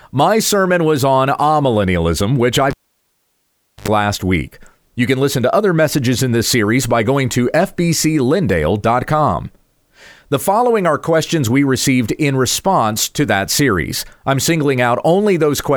My sermon was on amillennialism, which I last week. You can listen to other messages in this series by going to fbclindale.com. The following are questions we received in response to that series. I'm singling out only those